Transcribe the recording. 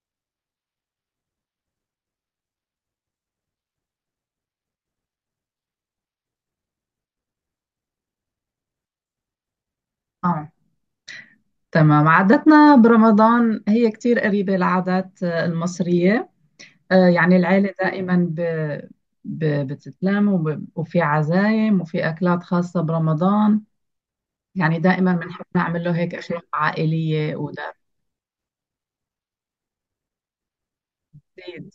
آه تمام عاداتنا برمضان هي كتير قريبة العادات آه، المصرية آه يعني العيلة دائما ب... ب... بتتلم وب... وفي عزايم وفي أكلات خاصة برمضان يعني دائما بنحب نعمل له هيك أشياء عائلية وده بتزيد